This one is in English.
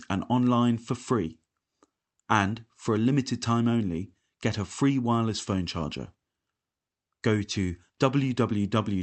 and online for free. And, for a limited time only, get a free wireless phone charger. Go to